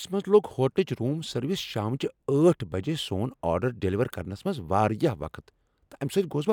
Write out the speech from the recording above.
منز لوگ ہوٹلٕچ روس سروس شام چہ ٲٹھہ بج سون آرڈر ڈیلیور کرنس منٛز واریاہ وقت تہٕ امہ سۭتۍ گوس